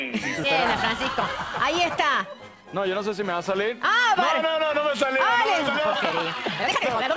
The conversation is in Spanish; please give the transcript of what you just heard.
niños. Bien, Francisco. Ahí está. No, yo no sé si me va a salir. Ah, vale. No, no, no, no me salió.